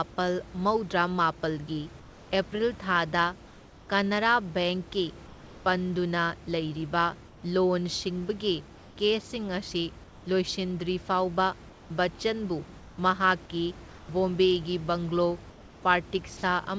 ꯃꯧꯗ꯭ꯔꯥꯃꯥꯄꯜꯒꯤ April ꯊꯥꯗ ꯀꯅꯥꯔꯥ ꯕꯦꯡꯛꯀꯤ ꯄꯟꯗꯨꯅ ꯂꯩꯔꯤꯕ ꯂꯣꯟ ꯁꯤꯡꯕꯒꯤ ꯀꯦꯁꯁꯤꯡ ꯑꯁꯤ ꯂꯣꯏꯁꯤꯟꯗ꯭ꯔꯤꯐꯥꯎꯕ ꯕꯆꯆꯟꯕꯨ ꯃꯍꯥꯛꯀꯤ ꯕꯣꯝꯕꯦꯒꯤ ꯕꯪꯒꯂꯣ ꯄ꯭ꯔꯇꯤꯛꯁꯥ